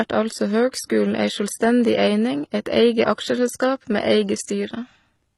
vert altså høgskulen ei sjølvstendig eining, eit eige aksjeselskap med eige styre.